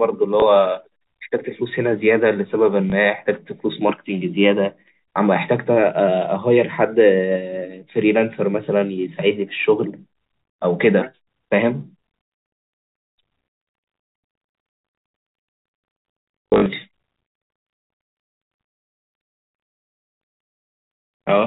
برضو اللي هو احتجت فلوس هنا زياده لسبب ما احتجت فلوس ماركتينج زياده عم احتجت اهير حد فريلانسر مثلا يساعدني في الشغل او كده فاهم قول لي اه